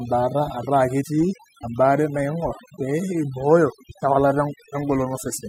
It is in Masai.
embaata ataa ketii embaare naing'or pee eibooyo ewalata engolon osesen.